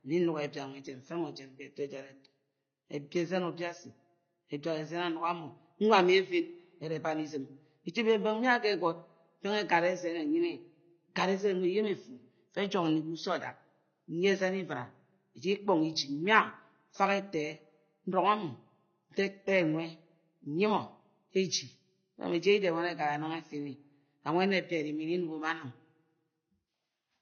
ni-nuga ebi a nwe jẹ mfẹ mo jen ga ẹtu ẹjara ẹtu ẹbia ẹzẹn ubi asi ẹbia wa ẹzẹn yẹ anuga mọ nwa ma even are eba ni izɨm eje bẹng bẹng mbia aga ẹgọt bẹng ẹgara ẹzẹn ẹnyi ni ẹgara ẹzẹn nwẹ eye mọ ẹfu ẹfẹ ẹjog ni ga uso ọdag nye ezen ivɨra iji ikpọng iji mbia mfak ẹtọ-e nrọngọ mọ nda ẹtọ e nwẹ nyi mọ eji nang ma eje yida ẹgara nang ẹfi ni wang nwẹ ẹna ẹbia ẹrimi ni yẹ ẹnuvọ nam